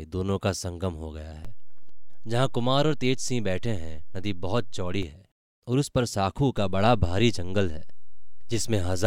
दोनों का संगम हो गया है जहां कुमार और तेज सिंह बैठे हैं नदी बहुत चौड़ी है और उस पर साखू का बड़ा भारी जंगल है जिसमें